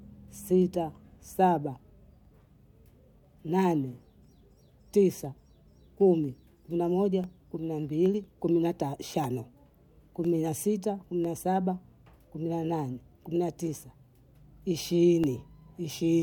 sita, saba, nane, tisa, kumi, kumi na moja, kumi na mbili, kumi nata shana, kumi na sita, kumi na saba, kumi na nane, kumi na tisa, ishiini,